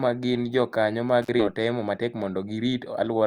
ma gin jokanyo mag temo matek mondo girit alwora